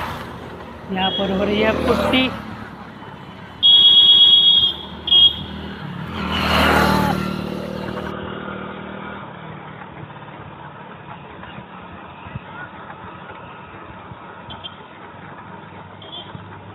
यहाँ पर हो रही है कुश्ती